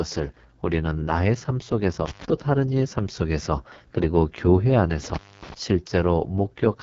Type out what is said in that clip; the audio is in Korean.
것을 우리는 나의 삶 속에서 또 다른 이의 삶 속에서 그리고 교회 안에서 실제로 목격하며